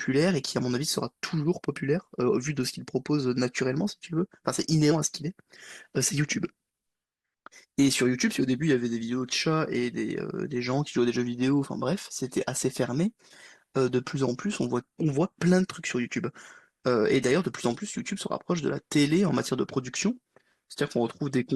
populaire et qui, à mon avis, sera toujours populaire, euh, au vu de ce qu'il propose naturellement, si tu veux, enfin, c'est inhérent à ce qu'il est, euh, c'est YouTube. Et sur YouTube, si au début il y avait des vidéos de chats et des, euh, des gens qui jouaient à des jeux vidéo, enfin bref, c'était assez fermé. Euh, de plus en plus, on voit, on voit plein de trucs sur YouTube. Euh, et d'ailleurs, de plus en plus, YouTube se rapproche de la télé en matière de production. C'est-à-dire qu'on retrouve des